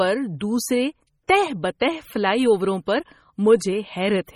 دوسرے تہہ بہ تہہ فلائی اووروں پر مجھے حیرت